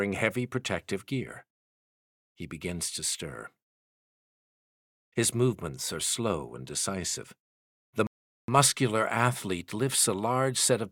heavy protective gear. He begins to stir. His movements are slow and decisive. The muscular athlete lifts a large set of